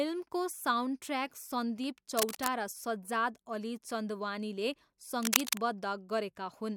फिल्मको साउन्डट्र्याक सन्दीप चौटा र सज्जाद अली चन्दवानीले सङ्गीतबद्ध गरेका हुन्।